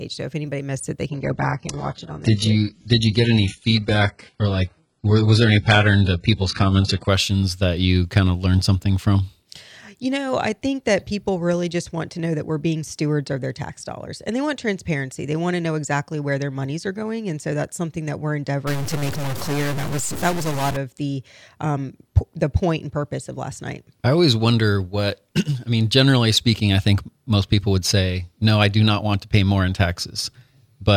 page, so if anybody missed it, they can go back and watch it on there. Did too. you did you get any feedback or like was there any pattern to people's comments or questions that you kind of learned something from? You know, I think that people really just want to know that we're being stewards of their tax dollars and they want transparency. They want to know exactly where their monies are going. And so that's something that we're endeavoring to make more clear. And that was that was a lot of the um, p- the point and purpose of last night. I always wonder what I mean, generally speaking, I think most people would say, no, I do not want to pay more in taxes.